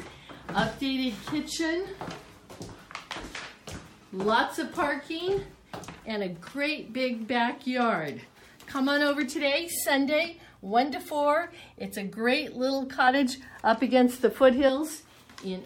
updated kitchen, lots of parking, and a great big backyard. Come on over today, Sunday, 1 to 4. It's a great little cottage up against the foothills in